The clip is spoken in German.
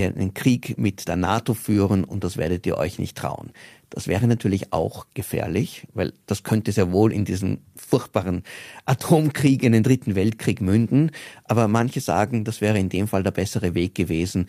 einen Krieg mit der NATO führen und das werdet ihr euch nicht trauen. Das wäre natürlich auch gefährlich, weil das könnte sehr wohl in diesen furchtbaren Atomkrieg, in den Dritten Weltkrieg münden. Aber manche sagen, das wäre in dem Fall der bessere Weg gewesen,